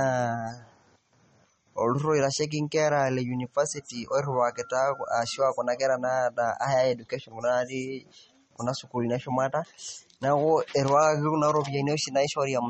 naa olturrur oitasheki inkerra e University oirriwakitia arashu kuna kera naata Higher Education kuna naatii sukuuluni eshumata, neeku irriwakaki kuna ropiyiani oshi naishori